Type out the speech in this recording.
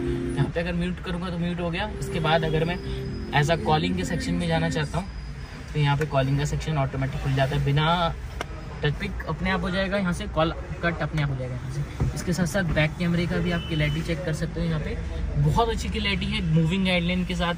यहाँ पर अगर म्यूट करूँगा तो म्यूट हो गया इसके बाद अगर मैं एज अ कॉलिंग के सेक्शन में जाना चाहता हूँ तो यहाँ पे कॉलिंग का सेक्शन ऑटोमेटिक खुल जाता है बिना टच पिक अपने आप हो जाएगा यहाँ से कॉल कट अपने आप हो जाएगा यहाँ से इसके साथ साथ बैक कैमरे का भी आप क्लैरिटी चेक कर सकते हो यहाँ पे बहुत अच्छी क्लैरिटी है मूविंग गाइडलाइन के साथ